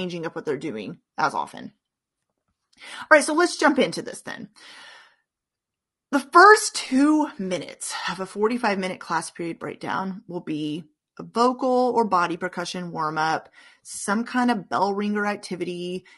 changing up what they're doing as often. All right, so let's jump into this then. The first two minutes of a 45 minute class period breakdown will be a vocal or body percussion warm up, some kind of bell ringer activity,